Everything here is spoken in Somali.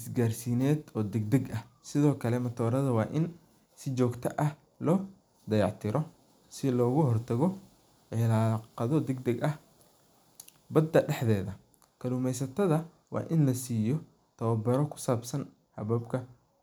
isgar sineed ee qalabka, sithokale matoradha lo dayac tiro si loga hortago cilaqado dag dag ah bada daxdedha kalumesataadu waa in la siyo tawo baro kusabsan